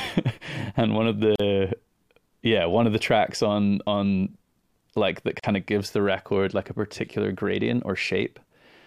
and one of the yeah, one of the tracks on on like that kind of gives the record like a particular gradient or shape.